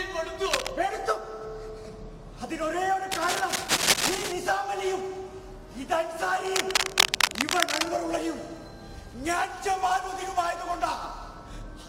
കൊടുത്തു എടുത്തു അതിനൊരേ ഒരു കാരണം നീ നിസാമലിയും ഇത് അൻസാരിയും ഇവൻ അൻവറുള്ളയും ഞാൻ ജമാലുദ്ദീനുമായതുകൊണ്ടാണ്